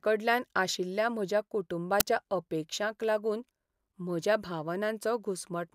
म्हजेकडल्यान आशिल्ल्या म्हज्या कुटुंबाच्या अपेक्षांक लागून म्हज्या भावनांचो घुसमटमार